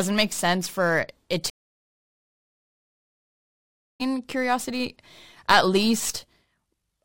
doesn't make sense for it to train curiosity at least